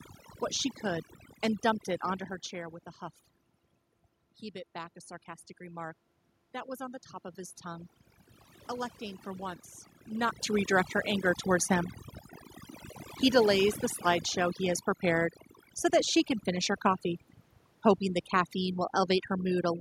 what she could and dumped it onto her chair with a huff. He bit back a sarcastic remark that was on the top of his tongue, electing for once not to redirect her anger towards him. He delays the slideshow he has prepared so that she can finish her coffee hoping the caffeine will elevate her mood a